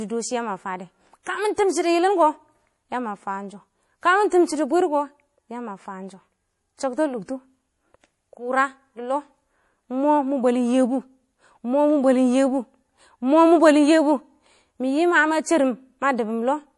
dɔshɪ ya ma fadɛ, kamɪ tɪm shidɔ yɪlɪn kɔ yama fa ɪng sho kamɪ tɪm shɪdɔ bwɪɪr kɔ yama fa ɪng shɔ. Shakta lʊktʊ kʊra dɪ lɔ ɪng mɔ mɪ bwɛlɪn yɛbʊ, ɪng mɔ mɪ bwɛlɪn Yebu ɪng mɔ mɪ bwɛlɪn yebnu ɪng mɔ mɪ bwɛlɪn yɛbʊ, mɪ yɪm ma shɛrɪm ma dɪbʊm lɔ.